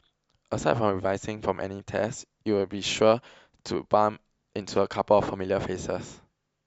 aside from revising for any tests you'll be sure to bump into a couple of familiar faces